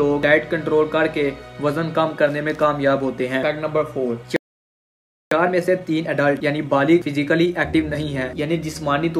लोग diet control करके वजन कम करने में कामयाब होते हैं फैक्ट नंबर फोर चार में से तीन एडल्ट यानी बालिग फिजिकली एक्टिव नहीं है यानी जिसमानी